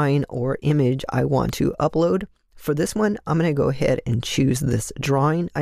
or image I want to upload. For this one, I'm going to go ahead and choose this drawing I